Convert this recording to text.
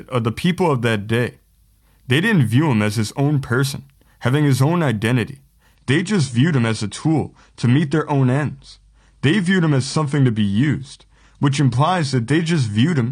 of the people of that day. They didn't view him as his own person, having his own identity. They just viewed him as a tool to meet their own ends. They viewed him as something to be used, which implies that they just viewed him